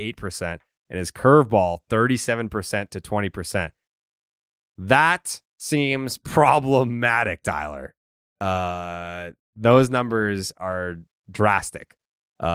28%. And his curveball, 37% to 20%. That seems problematic, Tyler. Uh, those numbers are drastic. Uh,